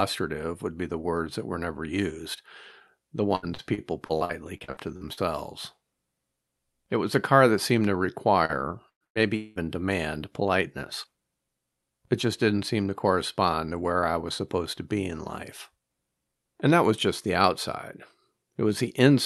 illustrative would be the words that were never used, the ones people politely kept to themselves. It was a car that seemed to require, maybe demand, politeness. It just didn't seem to correspond to where I was supposed to be in life. And that was just the outside. It was the inside